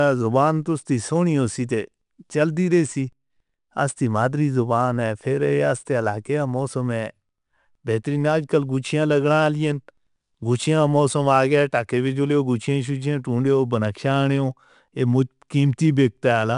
ہے زبان توستی سو نیو سی تے چل دی رہ سی۔ اس تے مادری زبان ہے فیرے اس تے علاقے موسم ہے بہترین۔ آج کل گچیاں لگ رہے ہیں، گچیاں موسم آگیا۔ ٹا کے وی جولیوں گچیاں شجیاں ٹونڈیوں بناکشن آنےوں ایہ قیمتی بکدے آلا۔